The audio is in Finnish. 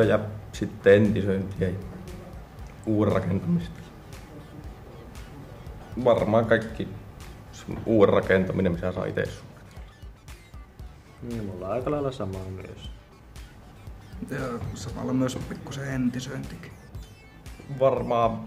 ja sitten entisöintiä ja uurakentamista. Varmaan kaikki uurakentaminen, missä saa itse Niin, mulla on aika lailla samaa myös. Ja samalla myös pikkusen entisöintikin varmaan